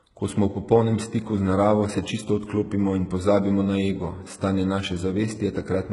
Ko smo v popolnem stiku z naravo, se čisto odklopimo in pozabimo na ego, stanje naše zavesti je takrat